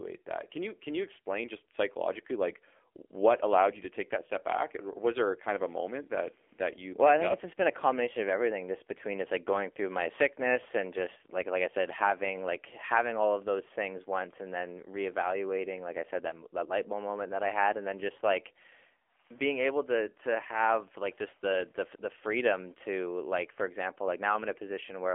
that. Can you can you explain just psychologically, like what allowed you to take that step back? Was there kind of a moment that that you? Well, I think up? it's just been a combination of everything, just between just like going through my sickness and just like like I said, having like having all of those things once, and then reevaluating, like I said, that, that light bulb moment that I had, and then just like being able to to have like just the the the freedom to like, for example, like now I'm in a position where